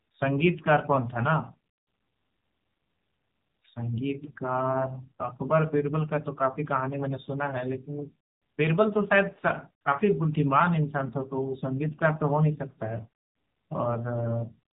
संगीतकार कौन था ना संगीतकार अकबर बीरबल का तो काफी कहानी मैंने सुना है लेकिन बीरबल तो शायद सा- काफी बुद्धिमान इंसान था तो वो संगीतकार तो हो नहीं सकता है और अ,